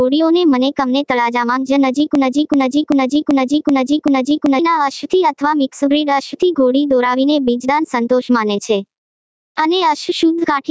ઘોડીઓને મને કમને તળાજામાં જ નજીક પ્રજાતિના અશ્વથી અથવા મિક્સબ્રીડ અશ્વથી ઘોડી દોરાવીને બીજદાન સંતોષ માને છે અને અશ્વ શુદ્ધ